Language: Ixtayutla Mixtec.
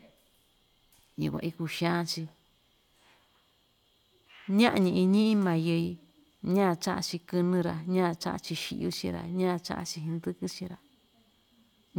yukuan ikuxan‑chi, ña'ñi iñi'i ma yɨi ña cha'a‑chi kɨnɨ‑ra ña cha'a‑chi xi'yu chii‑ra ña cha'a‑chi hndɨkɨ chii‑ra